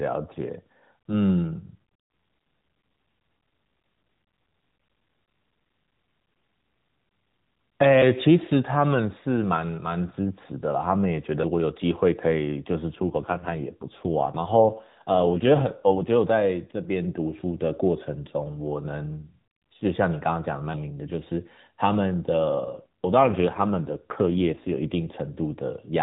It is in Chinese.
了解，嗯，诶，其实他们是蛮蛮支持的啦，他们也觉得如果有机会可以就是出国看看也不错啊。然后呃，我觉得很，呃我觉得我在这边读书的过程中，我能就像你刚刚讲的蛮鸣的，就是他们的，我当然觉得他们的课业是有一定程度的压